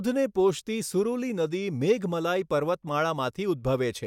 ધોધને પોષતી સુરુલી નદી મેઘમલાઈ પર્વતમાળામાંથી ઉદ્ભવે છે.